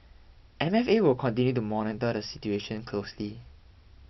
M F A will continue to monitor the situation closely